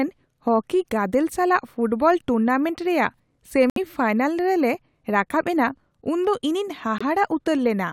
ᱨᱚᱠᱤ ᱜᱟᱫᱮᱞ ᱥᱟᱞᱟᱜ football tournament ᱨᱮᱭᱟᱜ ᱥᱮᱢᱤ ᱯᱷᱟᱭᱱᱟᱞ ᱨᱮᱞᱮ ᱨᱟᱠᱟᱵ ᱮᱱᱟ ᱩᱱᱫᱚ ᱤᱧᱤᱧ ᱦᱟᱦᱟᱲᱟᱜ ᱩᱛᱟᱹᱨ ᱞᱮᱱᱟ